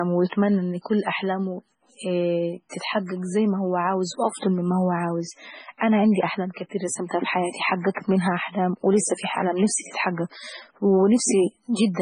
ويتمنى تكون أحلامه تحقق زي ما هو عاوز واحسن من ما هو عاوز. أنا عندي أحلام كاتيرة رسمتها حققت منها احلام ولسة في احلام نفسي تتحقق، ونفسي جدا